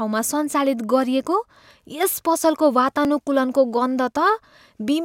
ठाउँमा सञ्चालित गरिएको यस पसलको वातानुकूलनको गन्ध त